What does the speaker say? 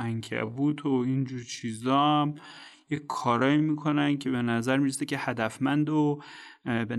انکبوت و اینجور چیزا هم یه کارایی میکنن که به نظر میرسه که هدفمند و به